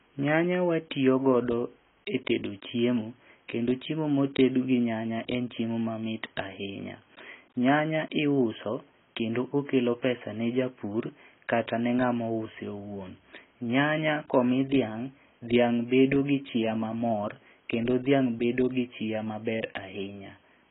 Nyanya watiyo godo e tedo chiemo, kendo chiemo moted gi nyanya en chiemo ma mit ahinya. Nyanya iuso kendo okelo pesa ne japur kata ne ng'amo use owuon. Nyanya komi dhiang', dhiang' bedo gi chiya ma mor kendo dhiang' bedo gi chiya maber ahinya.